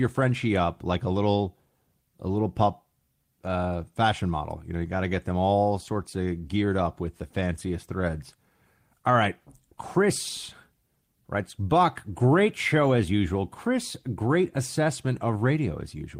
your Frenchie up like a little a little pup uh, fashion model. You know, you got to get them all sorts of geared up with the fanciest threads. All right, Chris writes Buck, great show as usual. Chris, great assessment of radio as usual.